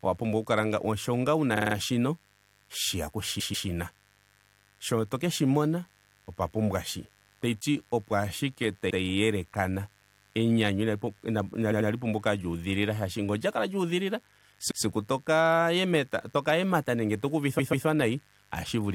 owa pumbwa oku kala sho ngaa wuna shino shiya kushi na. Sho to keshi mona opwa pumbwa shi. Tashiti opo ashike tayi yelekana. Enyanyu inali pumbwa inali pumbwa oku kala lyuudhilila. shaashi ngele olya kala lyuudhilila siku toka yemeto. toka yemata nenge toka uvithwa nayi ohashi